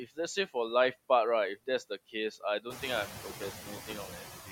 if let's say for life part right if that's the case I don't think I'm procrastinating or anything